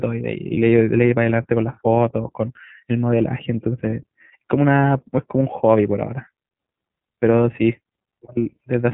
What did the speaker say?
todo y, de ahí, y le, le di para adelante con las fotos, con el modelaje. Entonces es como una, es como un hobby por ahora. Pero sí, igual desde